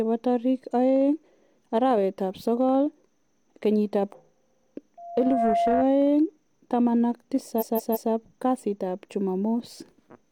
chebo tarikit 02-09-2017 kasitap chumamos